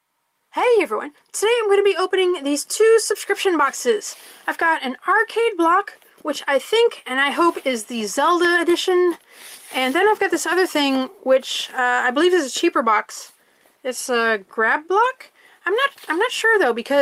Hey everyone! Today I'm going to be opening these two subscription boxes. I've got an arcade block, which I think and I hope is the Zelda edition, and then I've got this other thing, which uh, I believe is a cheaper box. It's a grab block? I'm not, I'm not sure though, because